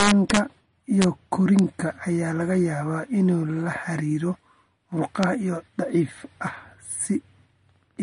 Daahitaanka korriinka ayaa laga yaabaa inuu la xiriiro murqaha daciifka ah ee